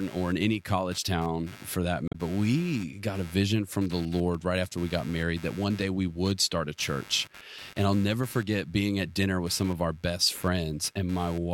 or in any college town for that But we got a vision from the Lord right after we got married that one day we would start a church. And I'll never forget being at dinner with some of our best friends, and my